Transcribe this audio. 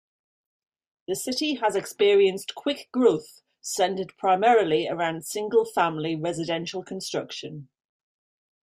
The city has experienced quick growth centered primarily around single-family residential construction.